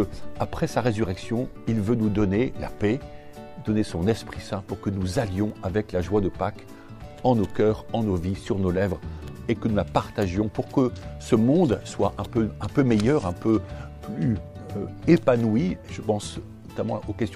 après sa résurrection, il veut nous donner la paix, donner son Esprit Saint pour que nous allions avec la joie de Pâques en nos cœurs, en nos vies, sur nos lèvres, et que nous la partagions pour que ce monde soit un peu, un peu meilleur, un peu plus euh, épanoui. Je pense notamment aux questions